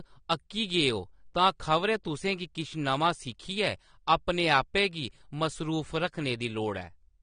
अक्की गे ओ, तां खबरै तु'सें गी किश नमां सिखियै अपने आपै गी मसरूफ रखने दी लोड़ ऐ।